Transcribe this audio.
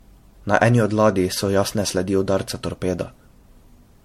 Na eni od ladij so jasne sledi udarca torpeda.